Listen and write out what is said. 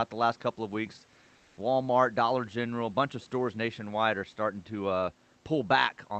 out the last couple of weeks. Walmart, Dollar General, a bunch of stores nationwide are starting to uh, pull back on